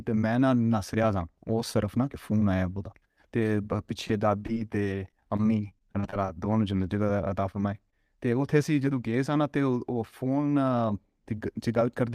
تے میں نہ سا او صرف نہ کہ فون آیا ابو دا تے پچھے تے امی تارا دونوں جن تے اوتھے سی جدوں گئے سا نا تے او فون جی گل کردے